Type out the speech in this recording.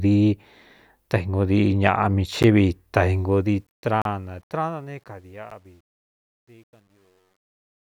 taingo diꞌi ñaꞌa mi ché vi taingōdii trana trana ne é kadiáꞌvi de intiepu